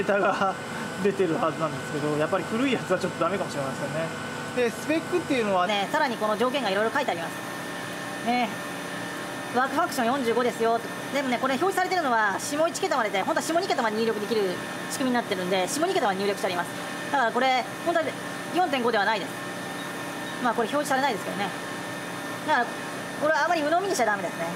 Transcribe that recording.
ータが 出てるはずなんですけどやっぱり古いやつはちょっとダメかもしれませんねでスペックっていうのはねさらにこの条件がいろいろ書いてありますねワークファクション45ですよでもねこれ表示されてるのは下1桁までで本当は下2桁まで入力できる仕組みになってるんで下2桁まで入力してありますだからこれ本当は4.5ではないですまあこれ表示されないですけどねからこれはあまり鵜呑みにしちゃダメですね